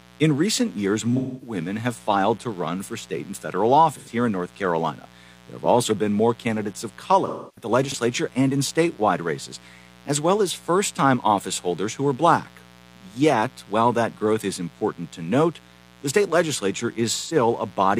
In recent years, more women have filed to run for state and federal office here in North Carolina. There have also been more candidates of color legislature and in statewide races, as well as first time office holders who are black Yet, while that growth is important to note, the state legislature is still a body